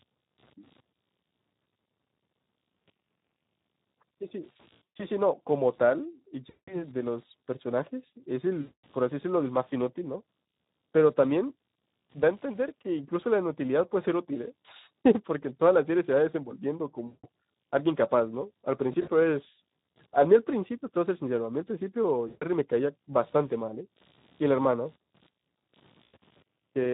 Sí, sí. Sí, sí, no, como tal, y de los personajes es el, por así decirlo, el más inútil, ¿no? Pero también da a entender que incluso la inutilidad puede ser útil, ¿eh? Porque en toda la serie se va desenvolviendo como alguien capaz, ¿no? Al principio es, a mí al principio, te voy a ser sincero, a mí al principio Jerry me caía bastante mal, ¿eh? Y la hermana,